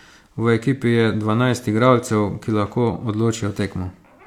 V ekipi je dvanajst igralcev, ki lahko odločijo tekmo.